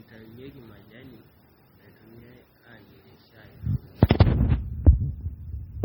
oitainyieki majani naitumiay ayierie shai.